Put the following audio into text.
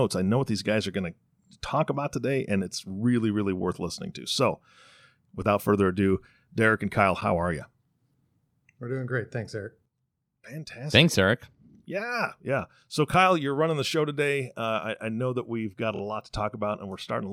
I know what these guys are going to talk about today, and it's really, really worth listening to. So, without further ado, Derek and Kyle, how are you? We're doing great. Thanks, Eric. Fantastic. Thanks, Eric. Yeah, yeah. So, Kyle, you're running the show today. Uh, I, I know that we've got a lot to talk about, and we're starting a